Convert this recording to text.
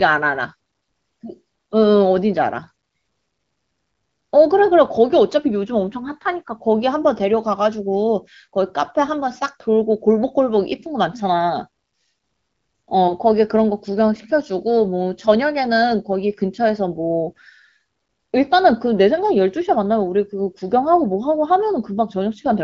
안 알아. 응, 응, 어딘지 알아. 어, 그래, 그래. 거기 어차피 요즘 엄청 핫하니까 거기 한번 데려가가지고 거기 카페 한번 싹 돌고 골목골목 이쁜 거 많잖아. 어, 거기 그런 거 구경시켜주고 뭐 저녁에는 거기 근처에서 뭐 일단은 그 내 생각에 12시에 만나면 우리 그거 구경하고 뭐 하고 하면은 금방 저녁 시간 될